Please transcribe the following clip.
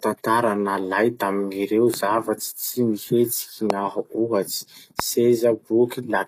tantara nalay tamign'ireo zavatsy tsy mihetsiky gnaho. Ohatsy seza, boky,